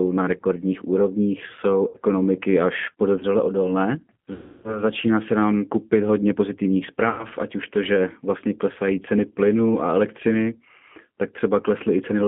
na rekordních úrovních, jsou ekonomiky až podezřele odolné. začíná se nám kupit hodně pozitivních zpráv, ať už to, že vlastně klesají ceny plynu a elektřiny, tak třeba klesly i ceny